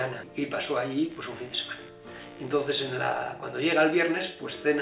Ana y pasó allí pues un fin de semana. Entonces cuando llega el viernes, pues cenan